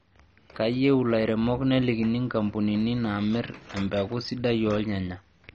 Keyieu lairemok nelikini nkampunini naamir epmeku sidai oo ilnyanya